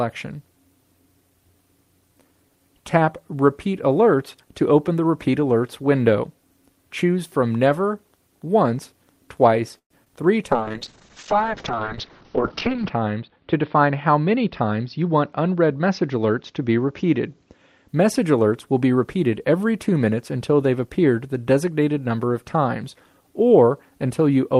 selection. Tap Repeat Alerts to open the Repeat Alerts window. Choose from Never, Once, Twice, Three times, Five times, or 10 times to define how many times you want unread message alerts to be repeated. Message alerts will be repeated every two minutes until they've appeared the designated number of times, or until you